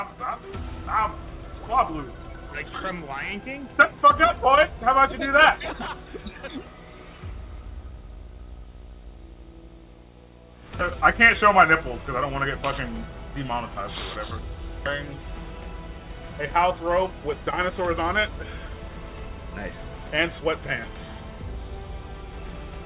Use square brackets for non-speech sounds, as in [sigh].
Zabu. Zabu? Zabu. Swablu. Like from Lion King? Shut the fuck up, boy! How about you do that? [laughs] I can't show my nipples because I don't want to get fucking demonetized or whatever. Wearing a house robe with dinosaurs on it. Nice. And sweatpants.